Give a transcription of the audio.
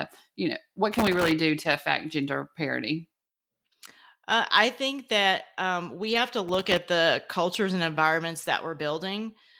you know, what can we really do to affect gender parity? Uh, I think that um, we have to look at the cultures and environments that we're building.